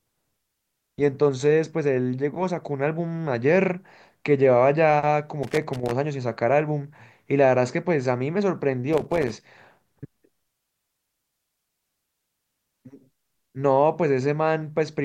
Y entonces, pues él llegó, sacó un álbum ayer que llevaba ya como que, como dos años sin sacar álbum, y la verdad es que pues a mí me sorprendió, pues. No, pues ese man, pues